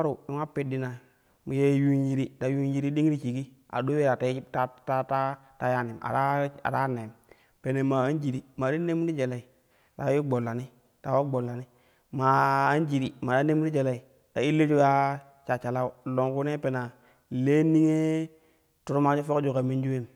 ularu in ula oiddina, ye yun yiri ta yuun yiri ding ti shigi, a do yi ta tee ta- ta- ta- ta yanim ata ya ne em pene maa anjiri maa ti nemru jelei ta yiu gbollani, ta yiu gbollani maa anjiri, maa te nemni jelei ta illaju ka shashshalau long zuunee pena le niyai turmaju fokju ka minju ulem